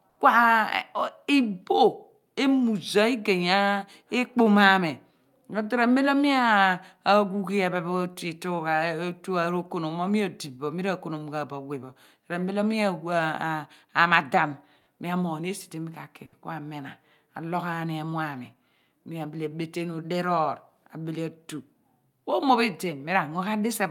ku iboh emuza igeya ekpam ami toro amem mi aghughi ephe pho otu itugha otu arokonom mo mi odi bo mi ra konom gh bo we pho ra mem lo mi mi amoghami esi di mika ki ku amina aloghaani emuami mi abile abetenu diriir abile atu ku oomo ho idi mi ra ango ghan diseph